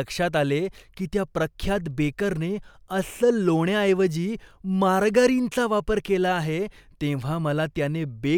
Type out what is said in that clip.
लक्षात आले की त्या प्रख्यात बेकरने अस्सल लोण्याऐवजी मार्गारीनचा वापर केला आहे, तेव्हा मला त्याने बेक